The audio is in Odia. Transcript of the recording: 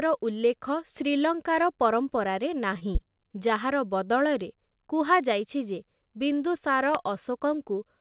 ଉଲ୍ଲେଖ ଶ୍ରୀଲଙ୍କାର ପରମ୍ପରାରେ ନାହିଁ, ଯାହାର ବଦଳରେ କୁହାଯାଇଛି ଯେ ବିନ୍ଦୁସାର ଅଶୋକଙ୍କୁ